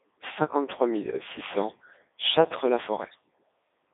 cinquante-trois mille six cents Châtres-la-Forêt